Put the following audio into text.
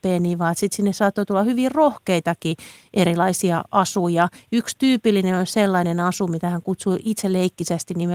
kapenivat. Sitten sinne saattoi tulla hyvin rohkeitakin erilaisia asuja. Yksi tyypillinen on sellainen asu, mitä hän kutsui itse leikkisesti nimellä